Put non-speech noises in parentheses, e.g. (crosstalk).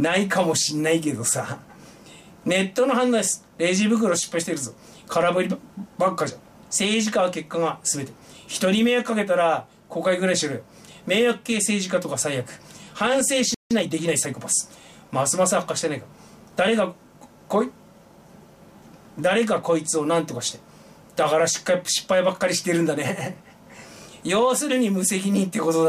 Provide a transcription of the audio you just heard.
ないかもしんないけどさ。ネットの判断です。レジ袋失敗してるぞ。空振りばっかじゃん。政治家は結果が全て。人に迷惑かけたら公開ぐらいしろよ。迷惑系政治家とか最悪。反省しないできないサイコパス。ますます悪化してないか。誰が、こい、誰がこいつを何とかして。だから失敗失敗ばっかりしてるんだね (laughs) 要するに無責任ってことだ